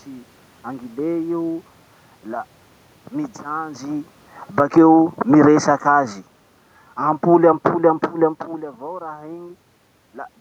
anglais io. La mijanjy bakeo miresak'azy. Ampoly ampoly ampoly ampoly avao raha iny la